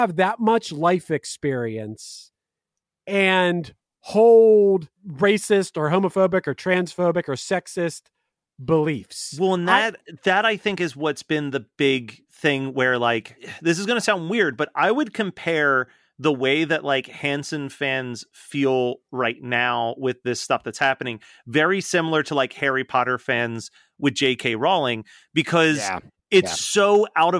that much life experience and hold racist or homophobic or transphobic or sexist beliefs? Well, and that I, that I think is what's been the big thing where like this is going to sound weird, but I would compare the way that like Hanson fans feel right now with this stuff that's happening very similar to like Harry Potter fans with J.K. Rowling because yeah it's yeah. so out